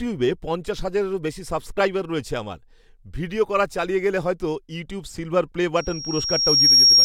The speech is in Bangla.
ইউটিউবে পঞ্চাশ হাজারেরও বেশি সাবস্ক্রাইবার রয়েছে আমার। ভিডিও করা চালিয়ে গেলে হয়তো "ইউটিউব সিল্‌ভার প্লে বাটন" পুরস্কারটাও জিতে যেতে